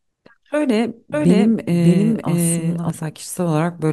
Şöyle benim eee, aslında mesela kişisel olarak böyle